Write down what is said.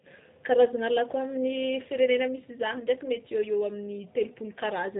Karazagna lako amin'ny firenena misy za ndraiky mety eo ho eo amin'ny telopolo karazany